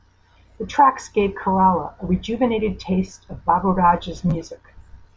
The tracks gave Kerala a rejuvenated taste of Baburaj's music.